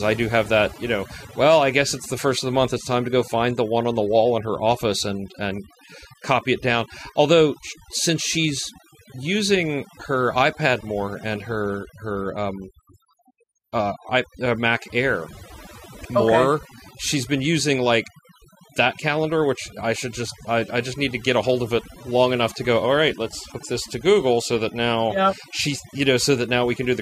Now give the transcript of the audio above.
I do have that. You know, well, I guess it's the first of the month. It's time to go find the one on the wall in her office and and copy it down. Although since she's using her iPad more and her her um uh, I, uh Mac Air more, okay. she's been using like that calendar, which I should just I, I just need to get a hold of it long enough to go, all right, let's hook this to Google so that now yep. she you know, so that now we can do the